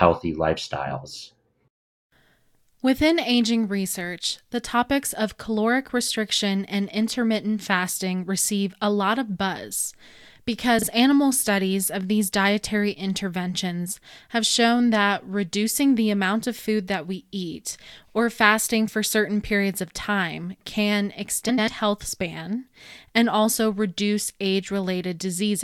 healthy lifestyles. Within aging research, the topics of caloric restriction and intermittent fasting receive a lot of buzz because animal studies of these dietary interventions have shown that reducing the amount of food that we eat or fasting for certain periods of time can extend health span and also reduce age related diseases